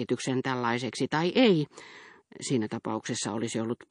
merkityksen tällaiseksi tai ei, Siinä tapauksessa olisi ollut